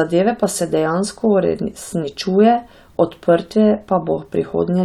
Zadeve pa se dejansko uresničuje, odprtje pa bo prihodnje